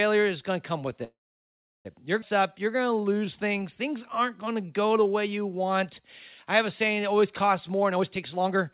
failure is going to come with it. You're up. You're going to lose things. Things aren't going to go the way you want. I have a saying it always costs more and always takes longer.